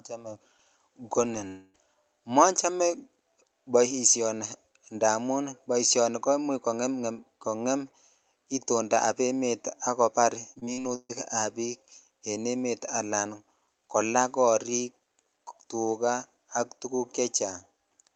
ko ni mochome boishoni indamun boishoni komuch kongem itotap emet ak kobar minitik ab bik en emet ala kolaa korik , tuka ak tuguk chechang.